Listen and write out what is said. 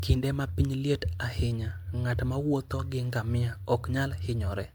kinde ma piny liet ahinya, ng'at mowuotho gi ngamia ok nyal hinyore.